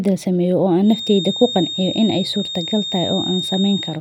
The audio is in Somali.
sameeyo oo aan naftayda ku qanciyo in ay suurtogal tahay oo aan samayn karo."